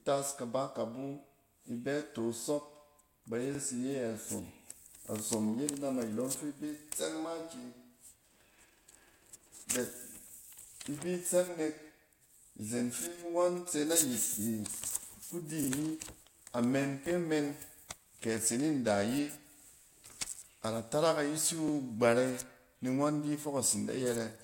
itas kaba kabu, ibɛ ato asɛp. ba yes iye yɛ asom. Asom yet inam ayit ɛng fi ibi tsɛng makiyi nek, ibi tsɛng nek izen fi ngɛn tse nayit kɛ iku di yi, a men, kɛ ase ni nda ayi, a da tarak ayisi wu gbarɛy ni ngɛn di fok atsin da yɛrɛ;